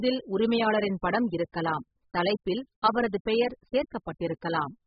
அதில் உரிமையாளரின் படம் இருக்கலாம், தலைப்பில் அவரது பெயர் சேர்க்கப்பட்டிருக்கலாம்.